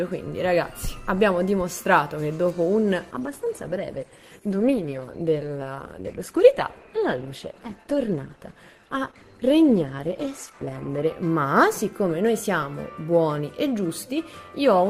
quindi ragazzi abbiamo dimostrato che dopo un abbastanza breve dominio della, dell'oscurità la luce è tornata a regnare e splendere, ma siccome noi siamo buoni e giusti, io ho